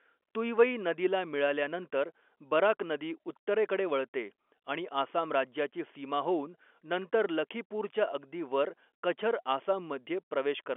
तुईवई नदीला मिळाल्यानंतर बराक नदी उत्तरेकडे वळते आणि आसाम राज्याची सीमा होऊन नंतर लखीपूरच्या अगदी वर कछर आसाममध्ये प्रवेश